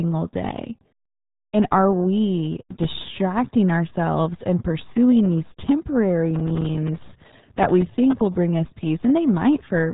single day. And are we distracting ourselves and pursuing these temporary means that we think will bring us peace? And they might for